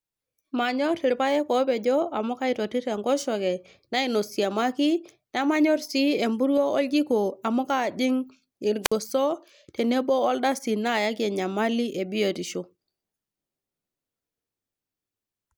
Manyorr irpaek oopejo amu kaitotir enkoshoke ,nainosie emaki ,nemanyor sii empuruo oljiko amu kajing irgoso tenebo oldasin nayaki enyamali ebiotisho.